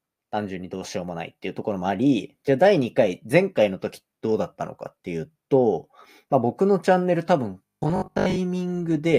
単純にどうしようもないっていうところもあり、じゃあ第2回、前回の時どうだったのかっていうと、まあ、僕のチャンネル多分このタイミングで